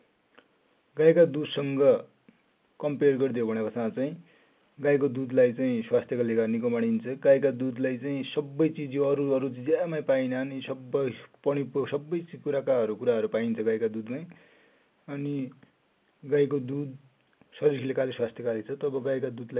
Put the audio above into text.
गाइ का दुध सित तुलना गर्दे हो भन्यापछा चाइ गाइ को दुध लाइ चाइ स्वास्थ कि लेखा निको माणिन्छ, गाइ का दुध लाइ चाइ सबै चिज यो जि ज्या माइ पाइनानु सब्बै परिकार का कुरा हरु पाइन्छ गाइ का दुध माइ। अनि गाइ को दुध सरिर कि लेखा स्वास्थकारि छ। तब गाइ का दुध